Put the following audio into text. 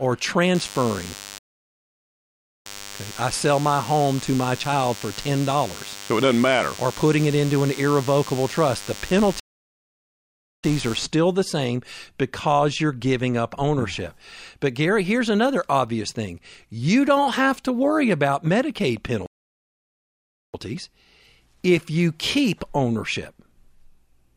or transferring Okay. I sell my home to my child for $10. So it doesn't matter. Or putting it into an irrevocable trust. The penalties are still the same because you're giving up ownership. But, Gary, here's another obvious thing you don't have to worry about Medicaid penalties if you keep ownership.